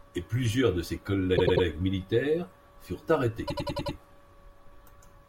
et plusieurs de ses collègues militaires furent arrêtés.